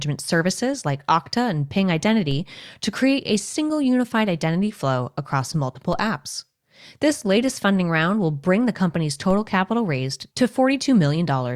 management services like Okta and Ping Identity to create a single unified identity flow across multiple apps. This latest funding round will bring the company's total capital raised to $42 million to